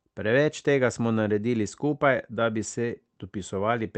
Preveč tega smo naredili skupaj, da bi se dopisovali